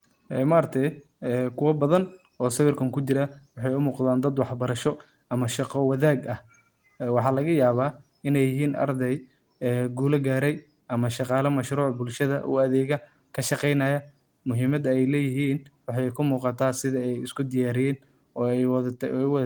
Macallimiintu waa laf-dhabarta nidaamka waxbarashada, waxayna door muhiim ah ka ciyaaraan horumarinta bulshada iyo mustaqbalka carruurta. Waxay si hagar la’aan ah u gudbiyaan aqoonta, xirfadaha, iyo anshaxa, iyagoo ardayda ku dhiirrigeliya inay bartaan una diyaar garoobaan caqabadaha nolosha. Macallimiintu waxay abuuraan jawi waxbarasho oo caafimaad qaba,